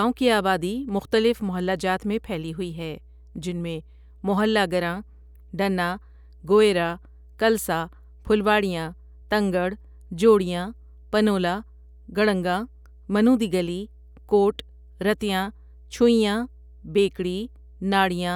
گاؤں کی آبادی مختلف محلہ جات میں پھیلی ہوئی ہے جن میں محلہ گراں، ڈنہ، گویرا، کلساں، پھلواڑیاں، تنگڑ، جوڑیاں، پنولہ، گڑنگاں، منو دی گلی، کوٹ، رتیاں، چھوئیاں، بیکڑی، ناڑیاں،